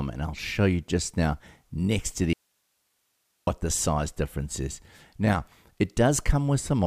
and I'll show you just now next to the what the size difference is. Now, it does come with some